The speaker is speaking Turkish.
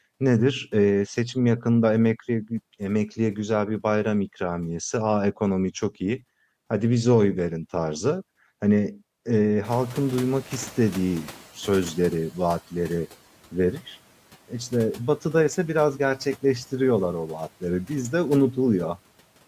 nedir? Ee, seçim yakında emekliye, gü- emekliye güzel bir bayram ikramiyesi. Aa ekonomi çok iyi. Hadi bize oy verin tarzı. Hani e, halkın duymak istediği sözleri, vaatleri verir. İşte batıda ise biraz gerçekleştiriyorlar o vaatleri. Bizde unutuluyor.